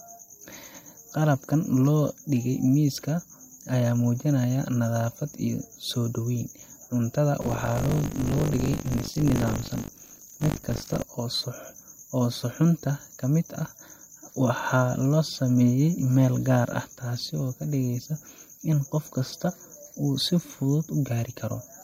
Qalabka loo dhigay miiska ayaa muujinaya nadaafad iyo soo dhaweyn. Cuntada waxaa loo dhigay si nidaamsan, mid kasta oo suxuunta ka mid ahna waxaa loo sameeyey meel gaar ah, taasoo ka dhigaysa in qof kasta uu si fudud u gaari karo.